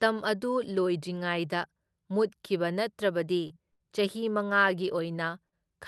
ꯑꯗꯨ ꯂꯣꯏꯗ꯭ꯔꯤꯉꯥꯏꯗ ꯃꯨꯠꯈꯤꯕ ꯅꯠꯇ꯭ꯔꯕꯗꯤ ꯆꯥꯍꯤ ꯃꯉꯥꯒꯤ ꯑꯣꯏꯅ